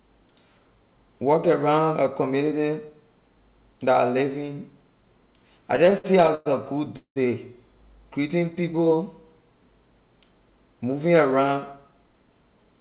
walk around a community la I live in I just see it as a good day greeting people moving around